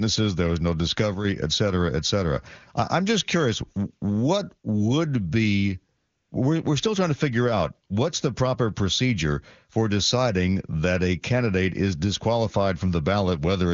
witnesses. There was no discovery, et cetera, et cetera. I'm just curious, what would be we're, we're still trying to figure out what's the proper procedure for deciding that a candidate is disqualified from the ballot, whether